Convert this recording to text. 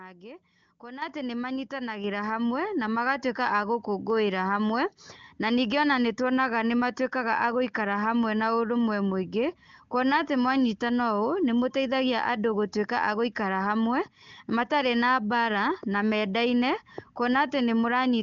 mangĩ. Kuona atĩ nĩ manyitanagĩra hamwe na magatuĩka a gũkũngũĩra hamwe, na ningĩ ona nĩ tuonaga nĩ matuĩkaga a gũikara hamwe na ũrũmwe mũingĩ. Kuona atĩ mwanyitana ũũ, nĩ mũteithagia andu gũtuĩka a gũikara hamwe matarĩ na mbara na mendaine. Kuona atĩ nĩ mũranyitana